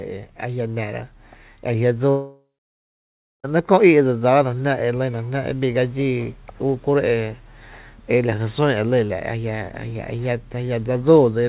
e jiá’ nera a jia’ dsoo ‘nɇɇ’ kö í’ dse dsáána jná e lyna jná e bii ga dxii u kuru’ e e la jy sún e lɇ la’a jia’ ajia’ dse dsóo dsira.